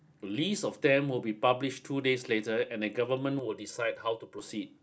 a list of them will be publish two days later and the government will decide how to proceed